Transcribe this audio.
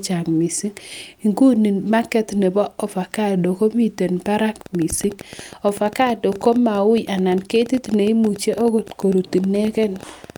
chechang mising inguni market Nebo avocado komiten Barak mising ako avocado komauibako ketitneimuche okot korut inegen